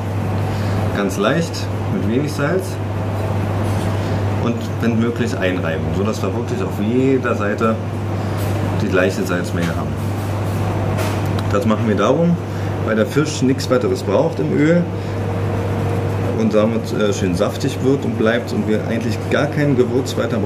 Ganz leicht, mit wenig Salz und wenn möglich einreiben, sodass wir wirklich auf jeder Seite die gleiche Salzmenge haben. Das machen wir darum, weil der Fisch nichts weiteres braucht im Öl, und damit äh, schön saftig wird und bleibt und wir eigentlich gar kein Gewürz weiter